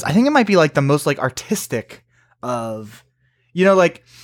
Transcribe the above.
I think it might be like the most like artistic of, you know, like,